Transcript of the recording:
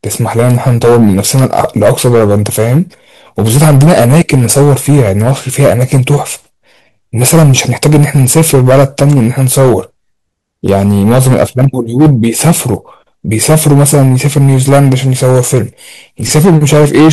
تسمح لنا إن إحنا نطور من نفسنا لأ- لأقصى درجة أنت فاهم وبالذات عندنا أماكن نصور فيها يعني مصر فيها أماكن تحفة مثلا مش هنحتاج إن إحنا نسافر بلد تانية إن إحنا نصور يعني معظم الافلام هوليوود بيسافروا بيسافروا مثلا يسافر نيوزيلندا عشان يصور فيلم يسافر مش عارف ايه